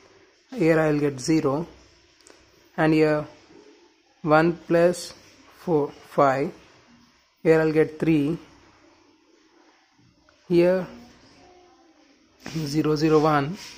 here I will get 0 and here 1 plus 4 5 here I'll get 3 here 0 0 1